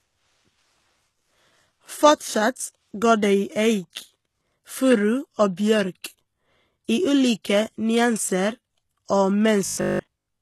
Fortsatt går det i eik, furu og bjørk - i ulike nyanser og mønstre.